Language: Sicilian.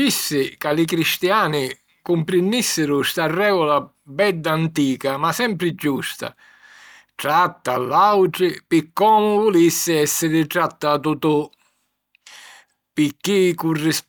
piacissi ca li cristiani cumprinnìssiru sta règula bedda antica ma sempri giusta: "Tratta a l'àutri pi comu vulissi èssiri trattatu tu". Picchì cu